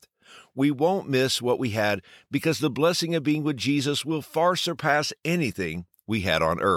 we won't miss what we had because the blessing of being with Jesus will far surpass anything we had on